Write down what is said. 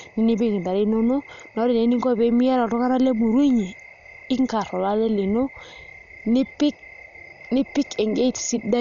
nipik ntare inonok ore eninko pee miata iltung'anak lemurua inyi niinkarr olale lino nipik engate sidai